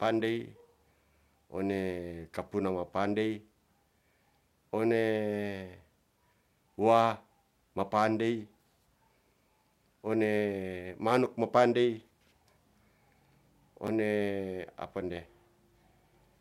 pandey one kapuna mapandey, one wa mapandey, one manuk mapandey, one apa nde